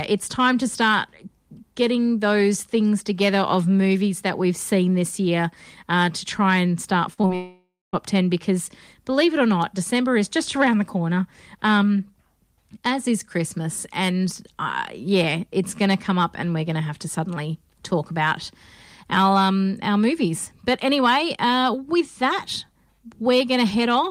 it's time to start getting those things together of movies that we've seen this year uh, to try and start formulating top 10 because believe it or not, December is just around the corner. Um, as is Christmas, and uh, yeah, it's going to come up, and we're going to have to suddenly talk about our um, our movies. But anyway, uh, with that, we're going to head off,